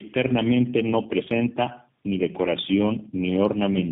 Externamente no presenta ni decoración ni ornamentos.